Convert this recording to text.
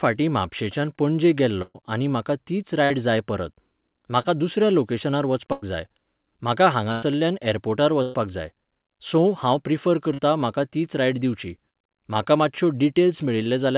फाटीं म्हापशेंच्यान पणजे गेल्लों आनी म्हाका तीच रायड जाय परत. म्हाका दुसऱ्या लोकेशनार वचपाक जाय. म्हाका हांगासल्ल्यान ऍरपोर्टार वचपाक जाय. सो, हांव प्रिफर करतां म्हाका तीच रायड दिवची. म्हाका मातश्यो डिटेल्स मेळिल्ले जाल्यार